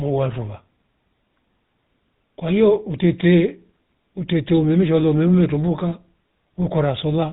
mouwa rula kwaio utete utete umimi meshalo umime tumbuka huko rasola